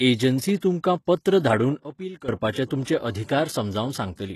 Agency तु्मकां पत्र धाडून अपील करपाचे तुमचे अधिकार समजावन सांगतली.